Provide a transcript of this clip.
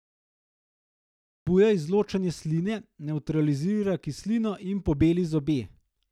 spodbuja izločanje sline, nevtralizira kislino in pobeli zobe.